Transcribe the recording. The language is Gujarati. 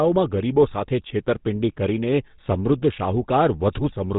ગરીબો સાથે છેતરપિંડી કરીને સમૃદ્ધ શાહુકાર વધુ સમૃદ્ધ